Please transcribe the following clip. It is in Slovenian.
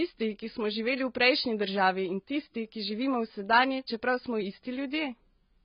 Tisti, ki smo živeli v prejšnji državi, in tisti, ki živimo v sedanji, čeprav smo isti ljudje?